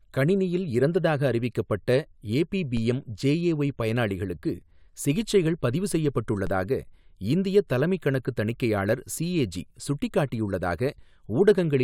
கணினியில் இறந்ததாக அறிவிக்கப்பட்ட ஏபி பிஎம் ஜேஏஒய் பயனாளிகளுக்கு சிகிச்சைகள் பதிவு செய்யப்பட்டுள்ளதாக இந்தியத் தலைமைக் கணக்குத் தணிக்கையாளர் சிஏஜி சுட்டிக்காட்டியுள்ளதாக ஊடகங்களில்